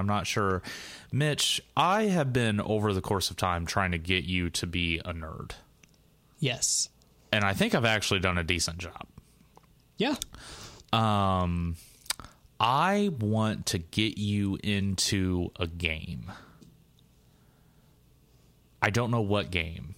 I'm not sure. Mitch, I have been over the course of time trying to get you to be a nerd. Yes. And I think I've actually done a decent job. Yeah. Um, I want to get you into a game. I don't know what game,